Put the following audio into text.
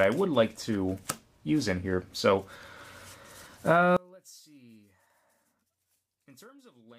I would like to use in here. So uh, let's see. In terms of